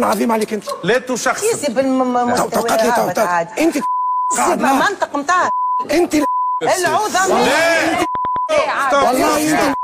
عظيم عليك انت لا تشخص يزي بالمستوى انت انت منطق نتاع انت العظماء والله انت